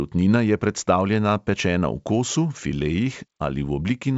Perutnina je predstavljena pečena v kosu, filejih ali v obliki